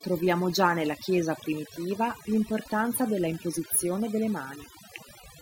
Troviamo già nella Chiesa primitiva l'importanza della imposizione delle mani.